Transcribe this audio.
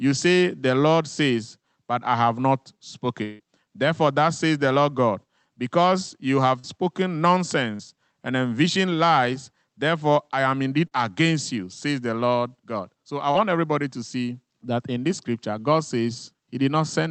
You say, The Lord says, but I have not spoken. Therefore, thus says the Lord God, because you have spoken nonsense and envisioned lies, therefore I am indeed against you, says the Lord God. So I want everybody to see that in this scripture, God says, he did not send